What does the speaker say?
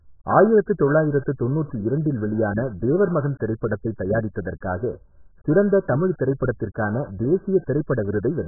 ஆயிரத்து தொள்ளாயிரத்து தொண்ணுற்று இரண்டில் வெளியான தேவர் மகன் திரைப்படத்தை தயாரித்ததற்காக சிறந்த தமிழ் திரைப்படத்திற்கான தேசிய திரைப்பட விருதை